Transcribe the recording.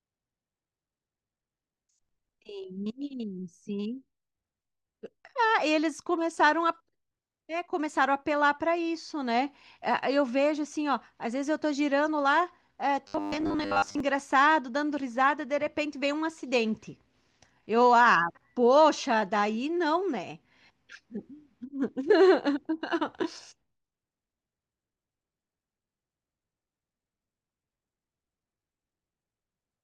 Sim, sim. Ah, eles começaram a, é, começaram a apelar para isso, né? Ah, Eu vejo assim, ó, às vezes eu tô girando lá, é, tô vendo um negócio engraçado, dando risada, de repente vem um acidente. Eu, ah, poxa, daí não, né?